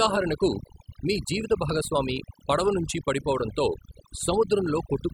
ఉదాహరణకు, మీ జీవితభాగస్వామి పడవ నుంచి పడిపోవడంతో సముద్రంలో